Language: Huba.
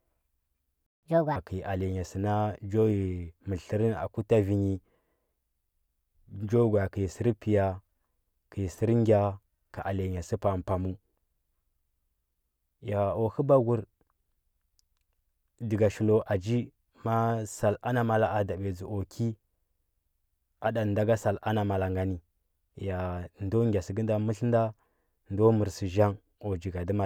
cho gwa’a kəi alenya səna cho yi mər tlər nə aku ta vi nyi cho gwa’a kəi sər piya kəi sər ngia ka alenya səu pam paməu ya aku huba kur dəga shili kwa aji ma sal ana mala a dabiya dzəa ku ki adati nda ka sal ana mala ngani ya ndo gya səkə nda mətlə tandan do mər sə zhang a ku jigadəmar